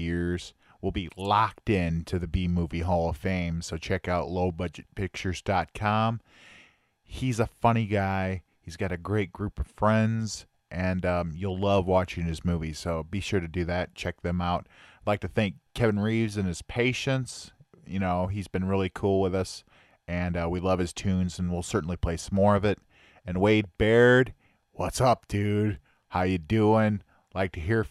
years will be locked in to the B Movie Hall of Fame. So check out lowbudgetpictures.com. He's a funny guy. He's got a great group of friends, and um, you'll love watching his movies. So be sure to do that. Check them out. I'd like to thank Kevin Reeves and his patience you know, he's been really cool with us, and uh, we love his tunes, and we'll certainly play some more of it. And Wade Baird, what's up, dude? How you doing? Like to hear